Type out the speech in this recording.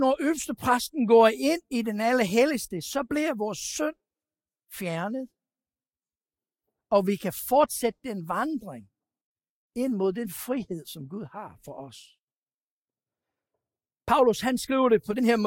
når præsten går ind i den allerhelligste, så bliver vores synd fjernet, og vi kan fortsætte den vandring ind mod den frihed, som Gud har for os. Paulus han skriver det på den her